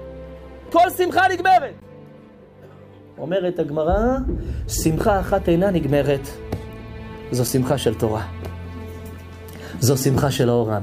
כל שמחה נגמרת. אומרת הגמרא, שמחה אחת אינה נגמרת. זו שמחה של תורה. זו שמחה של האור